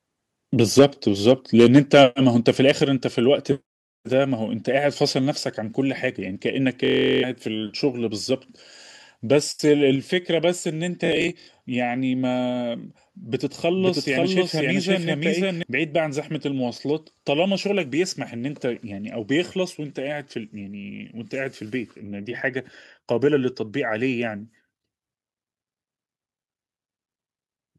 بالظبط بالظبط لان انت ما هو انت في الاخر انت في الوقت ده ما هو انت قاعد فاصل نفسك عن كل حاجه يعني كانك قاعد في الشغل بالظبط بس ال- الفكره بس ان انت ايه يعني ما بتتخلص يعني شايفها ميزه ان انت ايه بعيد بقى عن زحمه المواصلات طالما شغلك بيسمح ان انت يعني او بيخلص وانت قاعد في ال- يعني وانت قاعد في البيت ان دي حاجه قابله للتطبيق عليه يعني